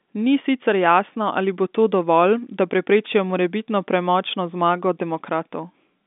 Ni sicer jasno, ali bo to dovolj, da preprečijo morebitno premočno zmago demokratov.